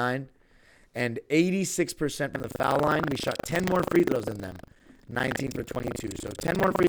and 86% from the foul line. We shot 10 more free throws than them, 19 for 22. So 10 more free